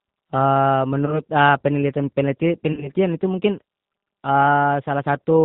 menurut penelitian penelete- penelitian itu mungkin salah satu